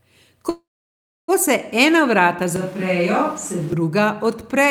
Ko se ena vrata zaprejo, se druga odprejo.